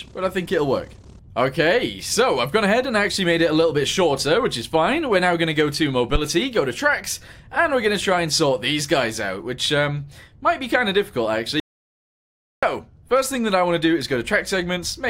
but I think it'll work. Okay, so I've gone ahead and actually made it a little bit shorter, which is fine. We're now going to go to mobility, go to tracks, and we're going to try and sort these guys out, which um, might be kind of difficult actually, So, first thing that I want to do is go to track segments, make